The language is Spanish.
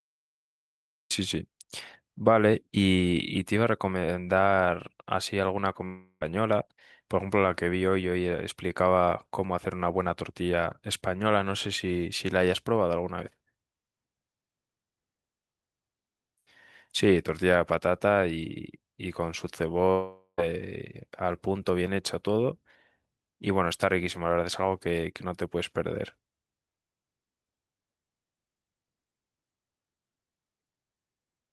sí, sí. Vale, y, y te iba a recomendar así alguna comida española. Por ejemplo, la que vi hoy, hoy explicaba cómo hacer una buena tortilla española. No sé si, si la hayas probado alguna vez. Sí, tortilla de patata y, y con su cebolla, eh, al punto, bien hecho todo. Y bueno, está riquísimo, la verdad es algo que, que no te puedes perder.